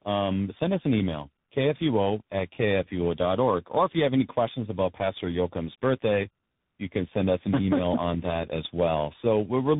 um, send us an email, kfuo at kfuo.org. Or if you have any questions about Pastor Yoakum's birthday, you can send us an email on that as well. So we're